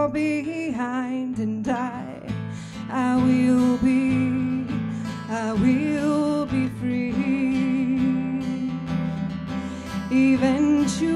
be free. Eventually,